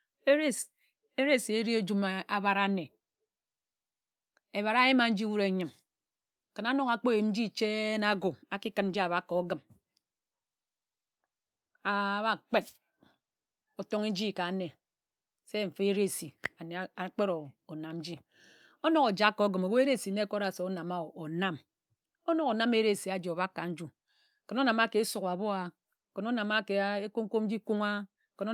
Eresi erese áreh njum ābare ane ebare áyima nji wud ényim ken anok áyim nji chen agȯ aki kún nji abak ka ōgim aba kpek ōtonghe chi ka nne se mfa eresi onok ojak ka ȯgim ébu eresi na ekora se onám o onám onok onám eresi aji obāk ka nju ken onáma ka esūk ábo a ken onáma ka e kón